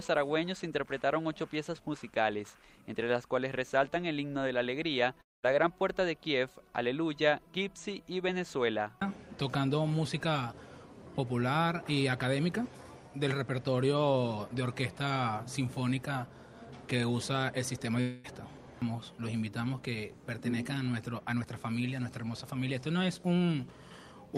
aragüeños interpretaron ocho piezas musicales, entre las cuales resaltan el himno de la alegría, la gran puerta de Kiev, Aleluya, Gipsy y Venezuela. Tocando música popular y académica del repertorio de orquesta sinfónica que usa el sistema de orquesta. Los invitamos que pertenezcan a, nuestro, a nuestra familia, a nuestra hermosa familia. Esto no es un,